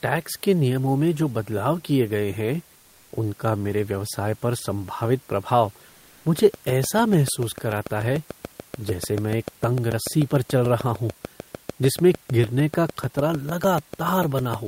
tax के नियमों में जो बदलाव किए गए हैं उनका मेरे व्यवसाय पर संभावित प्रभाव मुझे ऐसा महसूस कराता है जैसे मैं एक तंग रस्सी पर चल रहा हूं जिसमें गिरने का खतरा लगातार बना हुआ